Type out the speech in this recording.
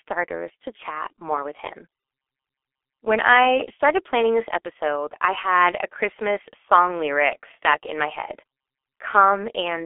starters to chat more with Him. When I started planning this episode, I had a Christmas song lyric stuck in my head Come and